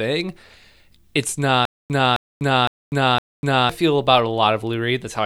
thing. It's not feel about a lot of Lou Reed. That's how